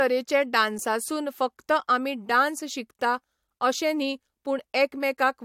तरेचे डान्सासून फक्त आमी डान्स शिकता अशें न्ही पूण एकामेकांक